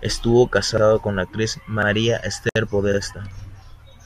Estuvo casado con la actriz María Esther Podestá.